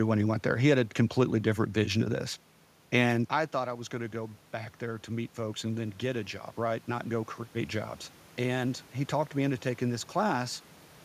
when he went there. He had a completely different vision of this. And I thought I was going to go back there to meet folks and then get a job, right? Not go create jobs. And he talked me into taking this class